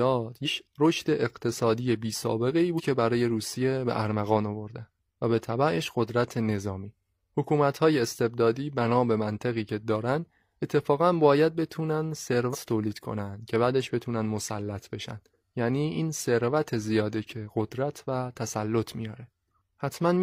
میداد یکیش رشد اقتصادی بی سابقه ای که برای روسیه به ارمغان آوردن و به تبعش قدرت نظامی حکومت های استبدادی بنا به منطقی که دارن اتفاقا باید بتونن ثروت تولید کنن که بعدش بتونن مسلط بشن یعنی این ثروت زیاده که قدرت و تسلط میاره حتما